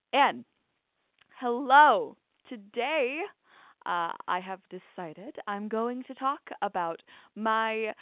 in. Hello. Today, uh, I have decided I'm going to talk about my,